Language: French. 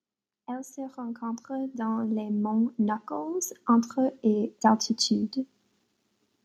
Elle se rencontre dans les monts Knuckles, entre et d'altitude.